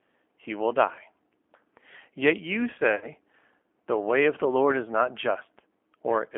He will die. Yet you say, the way of the Lord is not just, or